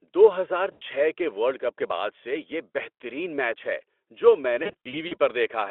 دو ہزار چھ کے ورلڈ کپ کے بعد سے یہ بہترین میچ ہے جو میں نے ٹی وی پر دیکھا